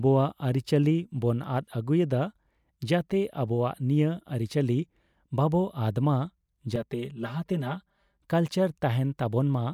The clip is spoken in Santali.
ᱟᱵᱚᱣᱟᱜ ᱟᱨᱤ ᱪᱟᱞᱤ ᱵᱚ ᱟᱫ ᱟᱜᱩᱭᱮᱫᱟ, ᱡᱟᱛᱮ ᱟᱵᱚᱣᱟᱜ ᱱᱤᱭᱟᱹ ᱟᱨᱤᱪᱟᱞᱤ ᱵᱟᱵᱚ ᱟᱫᱽ ᱢᱟ ᱡᱟᱛᱮ ᱞᱟᱦᱟᱛᱮᱱᱟᱜ ᱠᱟᱞᱪᱟᱨ ᱛᱟᱦᱮᱸᱱ ᱛᱟᱵᱚᱱ ᱢᱟ